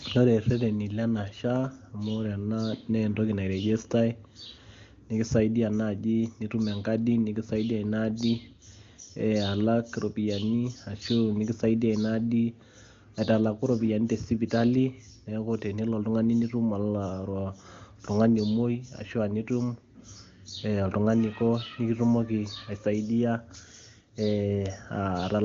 Ore irreteni Lena SOCIAL HEALTH AUTHORITY naa entoki ena nairejistae nikisaidia naaji nitum engadi nikisaidia ina adi aalak iropiyiani ashu nikisaidia ina adi aitalaku iropiyiani tesipitali neeku tenelo oltung'ani nitum oltung'ani omoi ashu ainitum ee oltung'ani oiko nimitumoki aisaidia